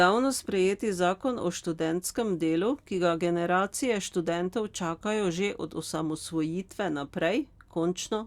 nedavno sprejeti zakon o študentskem delu, ki ga generacije študentov čakajo že od osamosvojitve naprej, končno